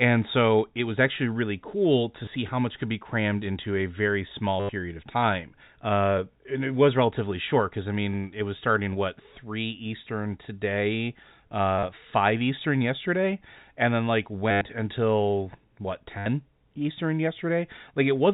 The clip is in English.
And so it was actually really cool to see how much could be crammed into a very small period of time. Uh, and it was relatively short because, I mean, it was starting, what, 3 Eastern today, uh, 5 Eastern yesterday, and then like went until, what, 10? Eastern yesterday. Like it wasn't